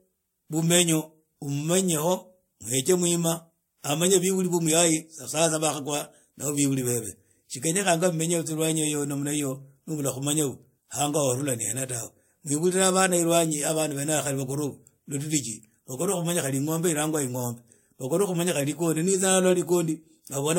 bumenyo uumanye mweje mwima amaney bibuli bo muyaye sasa nib o bakhakhwa beburi bebe tsi khenyekhanga mumenye tsa ilwanyi eyo mtamanyi hango ha warhula ni hena tawe mwebulila bana elwanyi eyo bakhowa khumanya ludiriji wakhorwa khumanya khali eng’ombe ilangwa ing’ombe khali lokhondi ni yitsa alola rikhondi abola